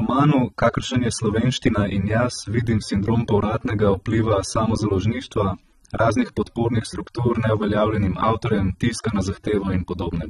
romanu, kakršen je Slovenština in jaz, vidim sindrom povratnega vpliva samozaložništva, raznih podpornih struktur neuveljavljenim avtorjem, tiska na zahtevo in podobnega.